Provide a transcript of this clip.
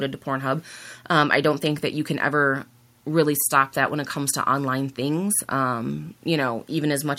to Pornhub. Um, I don't think that you can ever really stop that when it comes to online things. Um, you know, even as much